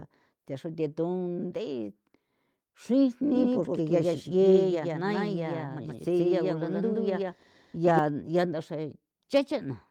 thaxru thethu nth'e xruin ni porque ya xi'ie ya nja ya jma nchetse'ia gunlandu yaa yaa ndaxra che che'na